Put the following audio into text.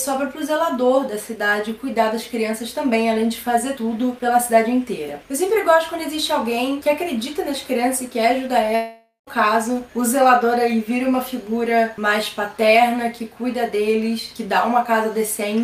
sobra o zelador da cidade cuidar das crianças também, além de fazer tudo pela cidade inteira. Eu sempre gosto quando existe alguém que acredita nas crianças e quer ajudar ela, caso, o zelador aí e vira uma figura mais paterna, que cuida deles, que dá uma casa decente,